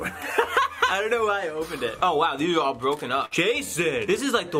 one. I don't know why I opened it. Oh wow, these are all broken up. Jason, this is like the